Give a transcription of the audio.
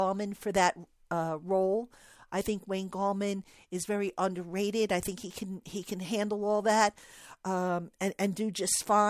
Gallman for that uh, role. I think Wayne Gallman is very underrated. I think he can he can handle all that um, and and do just fine.